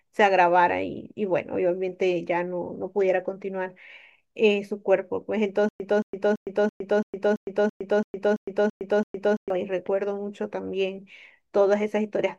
se agravara y, y bueno, y obviamente ya no, no pudiera continuar eh, su cuerpo. Pues entonces y recuerdo mucho también todas esas historias